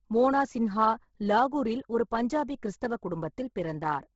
மோனா சிங்கா லாகூரில் ஒரு பஞ்சாபி கிறிஸ்தவ குடும்பத்தில் பிறந்தார்.